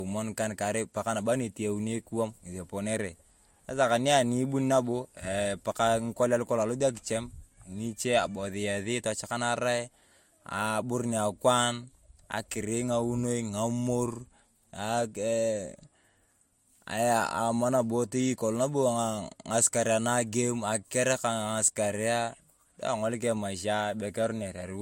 ng’ikankarei pakaa etiyaun ekuwom ng’esi eponere. Sasaa kaneni a anibuni nabo eeh pakaa ng’ikolea lokolong alosio akichem, ng’iche abosiasi, tochakanarae, aborum akwaan, akirii ng’aunoi, ng’amor, aa eeh ayaa amaa nabo toyei kolong nabo ng’asi karea na gem, akiker kaa ng’asikarea, eng’olik emaishaa be kroner